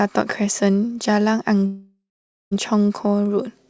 Batok Crescent Jalan Angklong Chong Kuo Road